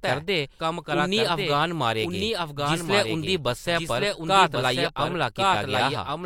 कम्म करा करदे उन्नी अफगान मारे गे, जिसलै उंʼदी बस्सै पर घात लाइयै